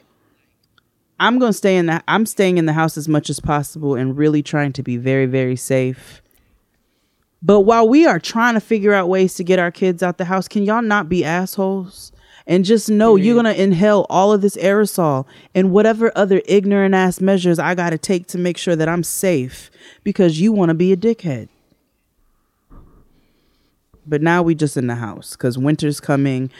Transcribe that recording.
I'm gonna stay in the I'm staying in the house as much as possible and really trying to be very, very safe. But while we are trying to figure out ways to get our kids out the house, can y'all not be assholes? And just know mm-hmm. you're gonna inhale all of this aerosol and whatever other ignorant ass measures I gotta take to make sure that I'm safe because you wanna be a dickhead. But now we just in the house because winter's coming.